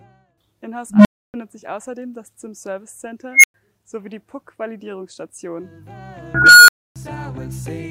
In Haus befindet sich außerdem das ZIM Service Center, sowie die Puck-Validierungsstation.